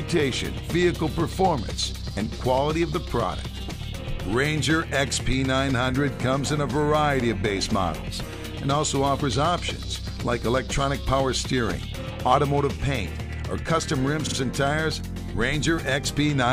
reputation, vehicle performance, and quality of the product. Ranger XP900 comes in a variety of base models and also offers options like electronic power steering, automotive paint, or custom rims and tires. Ranger